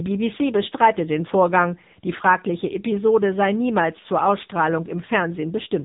BBC bestreitet den Vorgang, die fragliche Episode sei niemals zur Ausstrahlung im Fernsehen bestimmt